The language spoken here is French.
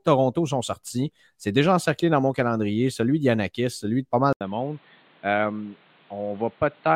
Toronto sont sorties. C'est déjà encerclé dans mon calendrier, celui d'Yanakis, celui de pas mal de monde. Euh, on va peut-être,